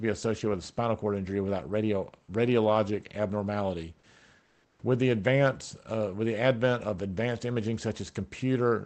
be associated with spinal cord injury without radio, radiologic abnormality. With the advance, uh, with the advent of advanced imaging such as computer